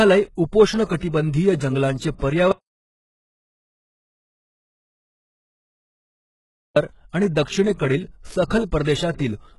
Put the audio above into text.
उपोष्णकटिबंधीय जंगलांचे पर्यावरण आणि दक्षिणेकडील सखल प्रदेशातील